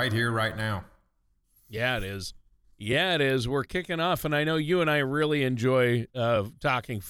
here, right now. Yeah, it is. Yeah, it is. We're kicking off, and I know you and I really enjoy uh, talking